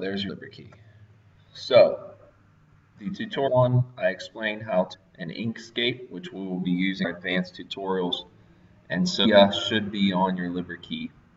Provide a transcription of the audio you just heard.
There's your LiberKey. So the tutorial one, I explained how and Inkscape, which we will be using advanced tutorials. And so DIA should be on your key.